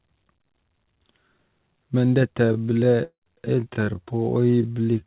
Men dette ble etterpå øyeblikkelig